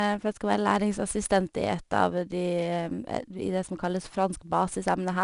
For jeg skal være læringsassistent i et av de i det som kalles fransk basisemne